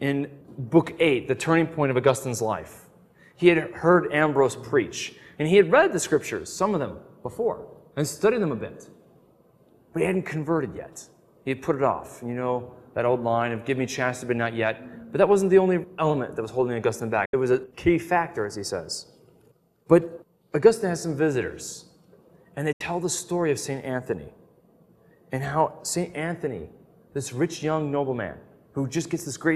In Book 8, The Turning Point of Augustine's Life, he had heard Ambrose preach, and he had read the scriptures, some of them before, and studied them a bit but he hadn't converted yet. He had put it off. You know, that old line of give me chastity, but not yet. But that wasn't the only element that was holding Augustine back. It was a key factor, as he says. But Augustine has some visitors, and they tell the story of St. Anthony and how St. Anthony, this rich young nobleman who just gets this great